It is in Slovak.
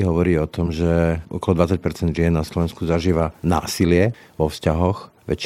hovorí o tom, že okolo 20% žien na Slovensku zažíva násilie násilie vo vzťahoch, väčšinou